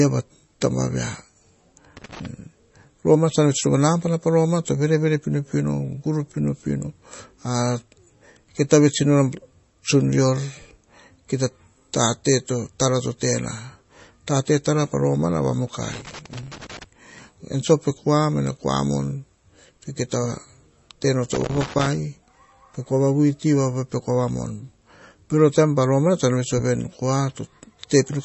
a taba via. Romana tsan vets nom a naboma pa romana to vere pinopino, gur pinopino. Kita vets inoma nor a tsion rior, kita tate tara to tena. Tate tara poromana va mukai eam tsa op okua, kua mon, kita vapapai kua va vuiti, voa pe kua va mon, kito vapapai. Kua va vuiti, va pekua va mon bero taim paromoma e kua to tei pinopino